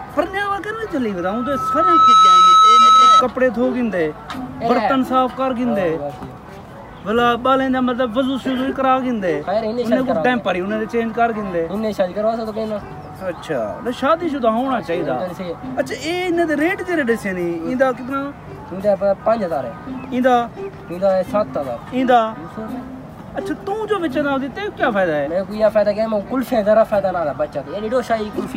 परनेवा करने चली बताऊं तो सारे खूबियां होंदे ओ मतलब कपड़े धो गिंदे बर्तन साफ कर गिंदे भला बालें दा मतलब वजू शुजू करा गिंदे उन्हें को डैम्पर ही उन्हें चेंज कर गिंदे इन्हें शादी करवा सा तो कहना अच्छा ना शादीशुदा होना चाहिए अच्छा ये इन्हें रेट जेरे दसे नहीं इंदा कितना इंदा 5000 है इंदा इंदा सात 7000 इंदा अच्छा तू जो बेचन आप देते हो क्या फायदा है मैं कोई या फायदा क्या मैं कुल फायदा रहा फायदा ना बच्चा थे यानी डोसा ही कुल्फी